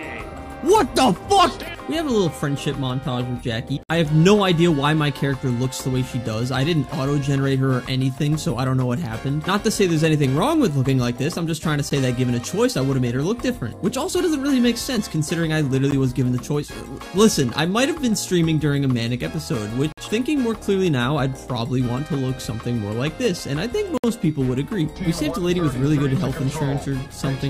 What the fuck? We have a little friendship montage with Jackie. I have no idea why my character looks the way she does. I didn't auto-generate her or anything, so I don't know what happened. Not to say there's anything wrong with looking like this, I'm just trying to say that given a choice, I would have made her look different. Which also doesn't really make sense considering I literally was given the choice. Listen, I might have been streaming during a manic episode, which thinking more clearly now, I'd probably want to look something more like this, and I think most people would agree. We saved a lady with really good health insurance or something,